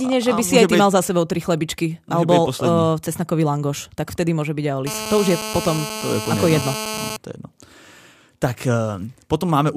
Jedine, že by si aj ty byť, mal za sebou tri chlebičky alebo uh, cesnakový langoš, tak vtedy môže byť aj olis. To už je potom to je ako jedno. jedno. No, to je jedno tak uh, potom máme